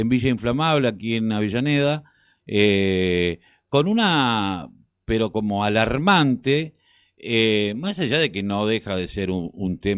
Villa Inflamable, aquí en Avellaneda, eh, con una, pero como alarmante, eh, más allá de que no deja de ser un,